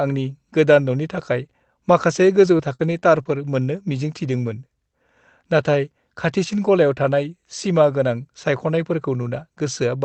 आंनि गोदान न'नि थाखाय माखासे गोजौ-थाखोनि तारफोर मोन्नो मिजिं थिदोंमोन, नाथाय खाथिसिन गलायाव थानाय सिमा-गोनां सायख'नायफोरखौ नुना गोसोआ